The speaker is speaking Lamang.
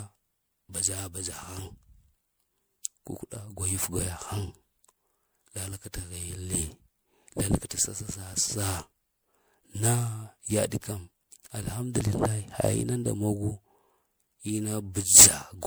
badza badza haŋ, kukuɗa gwayaf gwayahaŋ, lala ke dahele, lalaaka t sasa sassa nah, yaɗ kəm alhamdulillah ha inu nda mogu. Ina bədza